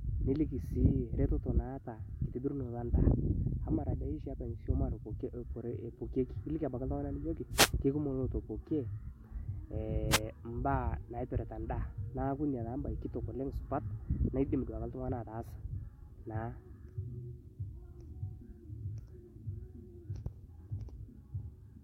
sii reteto naata nkitibirunoto endaa amu mara dei oshi keaku nkishu openy epokieki, iliki dei ltunganak nijoki kekumok lootopokie imbaa naipirita indaa naaku inia taa imbaye kitok oleng supat naidim duake oltungani ataasa naa.